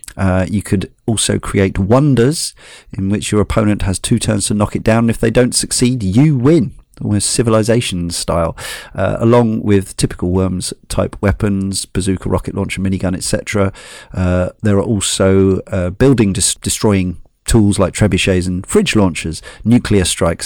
Uh, you could also create wonders in which your opponent has two turns to knock it down. And if they don't succeed, you win almost civilization style, uh, along with typical worms type weapons, bazooka, rocket launcher, minigun, etc. Uh, there are also uh, building destroying tools like trebuchets and fridge launchers, nuclear strikes,